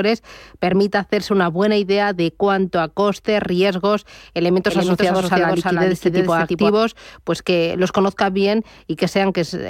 permita hacerse una buena idea de cuánto a costes, riesgos, elementos asociados a la liquidez de este tipo de activos, pues que los conozcan bien y que, sean, que